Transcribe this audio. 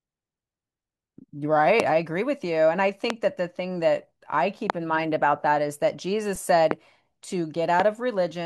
Right. I agree with you. And I think that the thing that I keep in mind about that is that Jesus said to get out of religion,